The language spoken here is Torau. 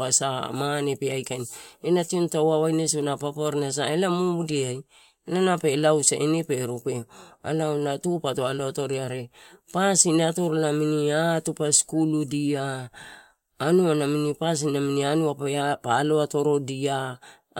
aka sa mane tape aikaino ena tioni tau wawainasau papoarina sa elae mumudia mape lausai elae ine auna tu pato alo atoria pasin atorola namini atu pa skul udia anua namini pasin namini anua pa alo atorodia,